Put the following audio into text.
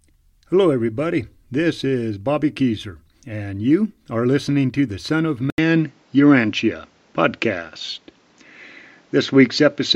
Hello, everybody. This is Bobby Kezer, and you are listening to the Son of Man Urantia podcast. This week's episode